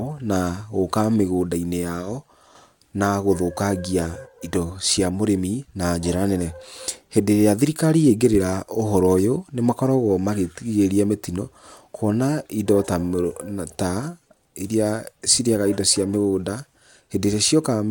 na gũka mĩgũnda-inĩ yao, na gũthũkangia indo cia mũrĩmi na njĩra nene. Hĩndĩ ĩrĩa thirikari yaingĩrĩra ũhoro ũyũ, nĩ makoragwo makĩgirĩrĩria mĩtino kũona indo ta, ta iria cirĩaga indo cia mĩgũnda, hĩndĩ rĩa cioka